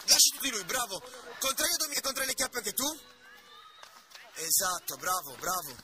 Lascia tutto di lui, bravo. Contra gli addominali e contra le chiappe anche tu. Esatto, bravo, bravo.